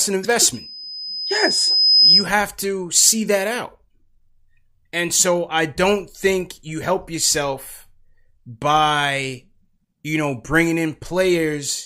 an investment. Yes. You have to see that out. And so I don't think you help yourself by, you know, bringing in players.